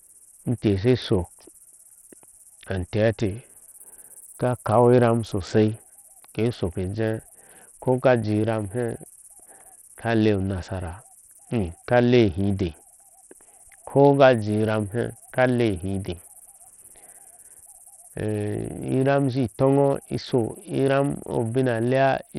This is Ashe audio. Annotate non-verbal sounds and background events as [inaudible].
she shok antɛɛ te ka kau ram sosai ke sho je jeh kog a ji ram he ka iɛu nasara hi ka lei ihideh ko gaji ram he ka lei ihideh [hesitation] ivam sha tɔɔngo isho iram obin alea